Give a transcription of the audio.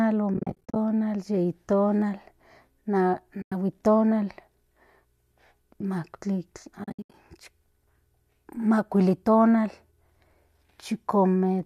ome tonal yei tonal nahui tonal makuili tonal